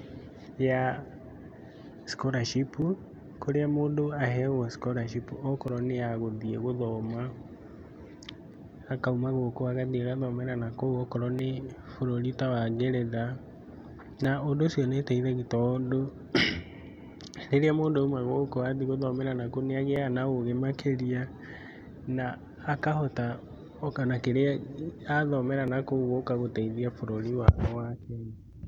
ya scholarship kũrĩa mũndũ aheagwo scholarship okorwo nĩ ya gũthiĩ gũthoma, akauma gũkũ agathiĩ agathomera nakũu. Okorwo ni bũrũri ta wa ngeretha. Na ũndũ ũcio nĩ uteithagia tondũ rĩrĩa mũndũ auma gũkũ athiĩ gũthomera nakũu nĩagĩaga na ũũgĩ makĩria na akahota gũũka na kĩrĩa aathomera nakũu gũũka gũteithia bũrũri wake wa Kenya.